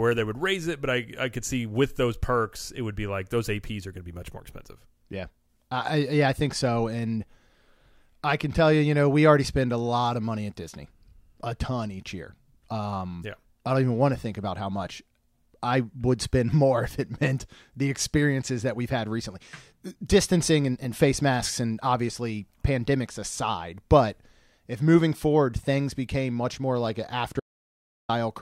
where they would raise it, but I, I could see with those perks, it would be like those APs are going to be much more expensive. Yeah. I, yeah, I think so. And I can tell you, you know, we already spend a lot of money at Disney, a ton each year. Um, yeah. I don't even want to think about how much. I would spend more if it meant the experiences that we've had recently. Distancing and, and face masks and obviously pandemics aside, but if moving forward things became much more like an after style